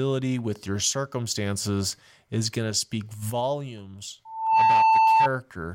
with your circumstances is going to speak volumes about the character